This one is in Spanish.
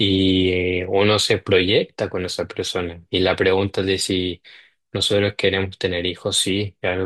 y eh, uno se proyecta con esa persona. Y la pregunta de si nosotros queremos tener hijos, sí, es algo